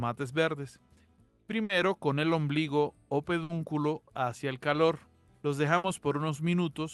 tomates verdes. Primero con el ombligo o pedúnculo hacia el calor. Los dejamos por unos minutos